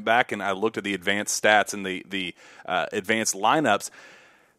back and I looked at the advanced stats and the the uh, advanced lineups